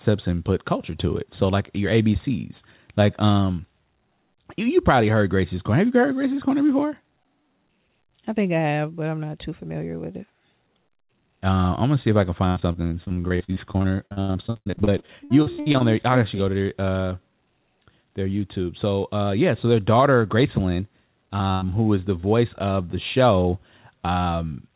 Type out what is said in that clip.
and put culture to it. So like your ABCs, like um, you, you probably heard Gracie's Corner. Have you heard Gracie's Corner before? I think I have, but I'm not too familiar with it. Uh, I'm gonna see if I can find something, some Gracie's Corner, um, something that. But My you'll see on their. I actually go to their uh, their YouTube. So uh, yeah, so their daughter Gracelyn, um, who is the voice of the show, um,